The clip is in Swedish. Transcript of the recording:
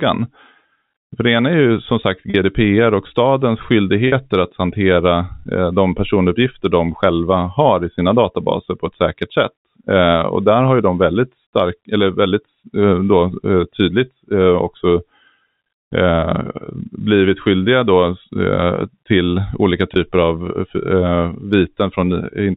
För det ena är ju som sagt GDPR och stadens skyldigheter att hantera eh, de personuppgifter de själva har i sina databaser på ett säkert sätt. Eh, och där har ju de väldigt stark, eller väldigt eh, då, eh, tydligt eh, också eh, blivit skyldiga då, till olika typer av viten från